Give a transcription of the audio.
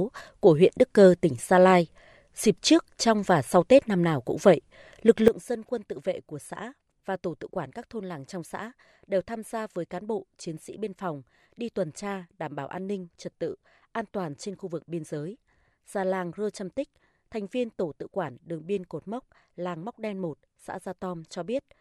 của huyện Đức Cơ, tỉnh Sa Lai. Dịp trước, trong và sau Tết năm nào cũng vậy, lực lượng dân quân tự vệ của xã và tổ tự quản các thôn làng trong xã đều tham gia với cán bộ, chiến sĩ biên phòng đi tuần tra đảm bảo an ninh, trật tự, an toàn trên khu vực biên giới. Già làng Rơ Trâm Tích, thành viên tổ tự quản đường biên cột mốc làng Móc Đen 1, xã Gia Tom cho biết,